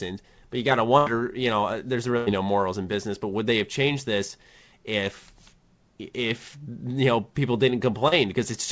But you got to wonder, you know, uh, there's really no morals in business. But would they have changed this if if you know people didn't complain because it's